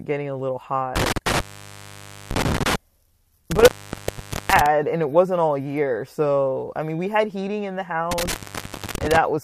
getting a little hot. bad and it wasn't all year. So, I mean, we had heating in the house that was